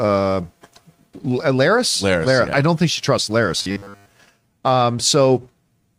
uh, Larys? Larys. Larys. Yeah. I don't think she trusts Larys either. Um, so,